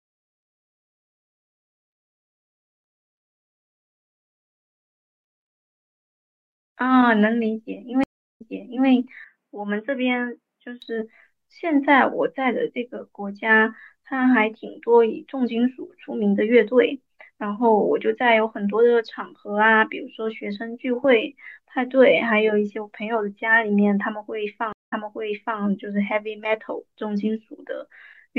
啊，能理解，因为我们这边就是现在我在的这个国家，它还挺多以重金属出名的乐队，然后我就在有很多的场合啊，比如说学生聚会、派对，还有一些我朋友的家里面，他们会放就是 heavy metal 重金属的乐